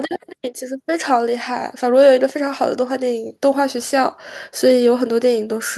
的动画电影其实非常厉害，法国有一个非常好的动画电影动画学校，所以有很多电影都